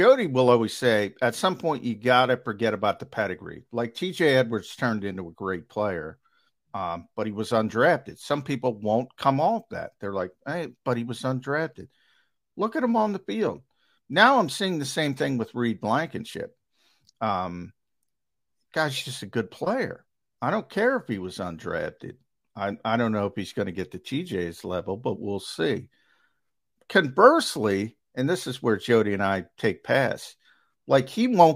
Jody will always say, at some point you gotta forget about the pedigree. Like TJ Edwards turned into a great player, um, but he was undrafted. Some people won't come off that. They're like, hey, but he was undrafted. Look at him on the field. Now I'm seeing the same thing with Reed Blankenship. Um, guy's just a good player. I don't care if he was undrafted. I, I don't know if he's going to get to TJ's level, but we'll see. Conversely, and this is where Jody and I take pass, like he won't